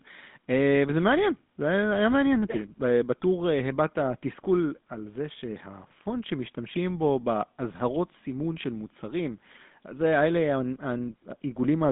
אה, וזה מעניין, זה היה מעניין כן. אותי. Okay. בטור הבעת תסכול על זה שהפונט שמשתמשים בו באזהרות סימון של מוצרים, זה האלה העיגולים